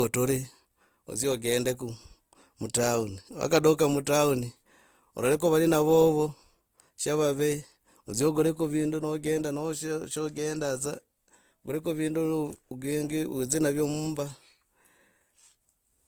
oturi odzie ogendeko mutown. Waladuka mutown ororeko varina vovo sha vave, odzie ogureko vindu nogenda noshe nogenda dza, ogureko vindu ogingi odze navyo mvumba